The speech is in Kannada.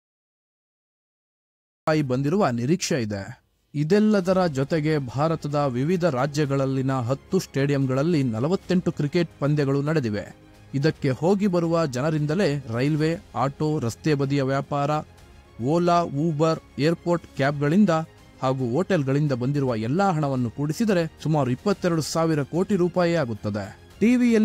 ರೂಪಾಯಿ ಬಂದಿರುವ ನಿರೀಕ್ಷೆ ಇದೆ ಇದೆಲ್ಲದರ ಜೊತೆಗೆ ಭಾರತದ ವಿವಿಧ ರಾಜ್ಯಗಳಲ್ಲಿನ ಹತ್ತು ಸ್ಟೇಡಿಯಂಗಳಲ್ಲಿ ನಲವತ್ತೆಂಟು ಕ್ರಿಕೆಟ್ ಪಂದ್ಯಗಳು ನಡೆದಿವೆ ಇದಕ್ಕೆ ಹೋಗಿ ಬರುವ ಜನರಿಂದಲೇ ರೈಲ್ವೆ ಆಟೋ ರಸ್ತೆ ಬದಿಯ ವ್ಯಾಪಾರ ಓಲಾ ಊಬರ್ ಏರ್ಪೋರ್ಟ್ ಕ್ಯಾಬ್ಗಳಿಂದ ಹಾಗೂ ಹೋಟೆಲ್ಗಳಿಂದ ಬಂದಿರುವ ಎಲ್ಲ ಹಣವನ್ನು ಕೂಡಿಸಿದರೆ ಸುಮಾರು ಇಪ್ಪತ್ತೆರಡು ಸಾವಿರ ಕೋಟಿ ರೂಪಾಯಿ ಆಗುತ್ತದೆ ಟಿವಿಯಲ್ಲಿ